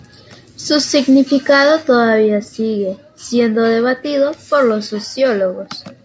Su significado todavía sigue siendo debatido por los sociólogos.